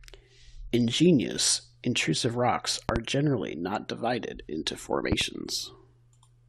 Igneous intrusive rocks are generally not divided into formations.